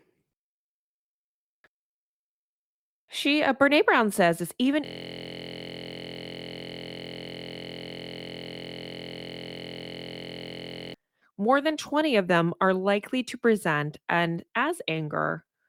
She, uh, Brene Brown says, is even more than 20 of them are likely to present and as anger